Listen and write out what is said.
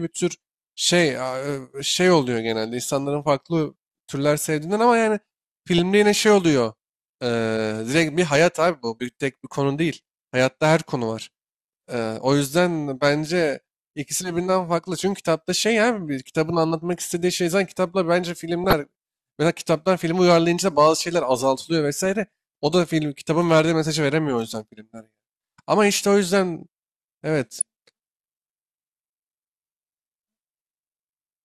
bir tür şey a- e, şey oluyor genelde insanların farklı türler sevdiğinden ama yani filmde yine şey oluyor. Ee, direkt bir hayat abi bu. Bir tek bir konu değil. Hayatta her konu var. Ee, o yüzden bence ikisi birbirinden farklı. Çünkü kitapta şey abi bir kitabın anlatmak istediği şey zaten kitapla bence filmler mesela kitaptan filmi uyarlayınca bazı şeyler azaltılıyor vesaire. O da film kitabın verdiği mesajı veremiyor o yüzden filmler. Ama işte o yüzden evet